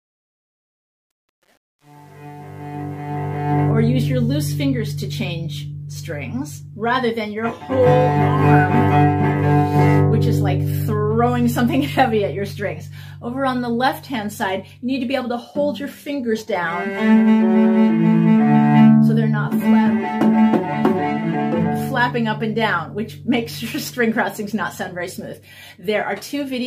to be able to hinge at the wrist or use your loose fingers to change strings rather than your whole arm, which is like throwing something heavy at your strings. Over on the left-hand side, you need to be able to hold your fingers down up and down, which makes your string crossings not sound very smooth. There are two